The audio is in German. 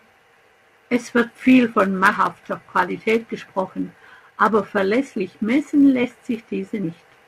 Es wird viel von mangelhafter Qualität gesprochen, aber verlässlich messen lässt sich diese nicht.